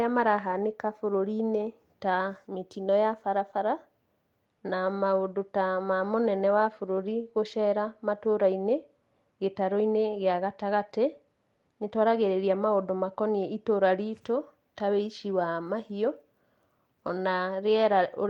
marahanĩka bũrũri-inĩ, ta mĩtino ya barabara, na maũndũ ta ma mũnene wa bũrũri, gũcera matũra-inĩ, gĩtarũ-ini gĩa gatagatĩ. Nĩ twaragĩrĩria maũndũ makoniĩ ĩtũra riitu, ta ũici wa mahiũ, o na rĩera